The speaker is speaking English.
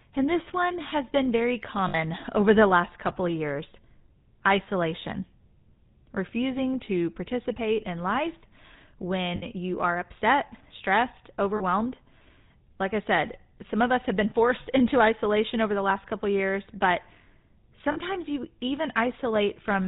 And this one has been very common over the last couple of years isolation. Refusing to participate in life when you are upset, stressed, overwhelmed. Like I said, some of us have been forced into isolation over the last couple years, but sometimes you even isolate from